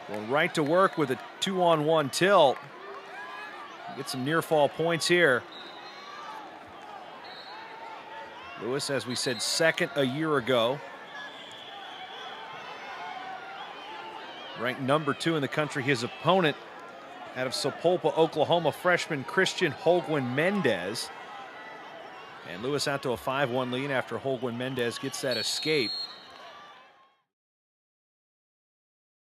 going right to work with a two-on-one tilt. Get some near fall points here. Lewis, as we said, second a year ago. Ranked number two in the country, his opponent out of Sapulpa, Oklahoma, freshman Krisian Holguin Mendez. And Lewis out to a 5-1 lead after Holguin Mendez gets that escape. This is a situation where Iowa Central is going